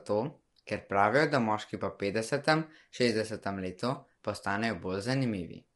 zato, ker pravijo, da moški po petdesetem, šestdesetem letu postanejo bolj zanimivi.